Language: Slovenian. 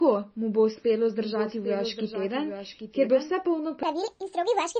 mu bo uspelo zdržati vojaški teden, kjer bo vse polno pravil in strogih vojaških